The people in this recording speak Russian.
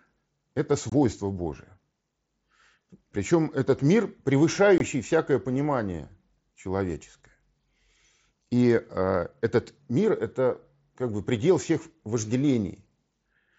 – это свойство Божие. Причем этот мир, превышающий всякое понимание человеческое. И э, этот мир – это как бы предел всех вожделений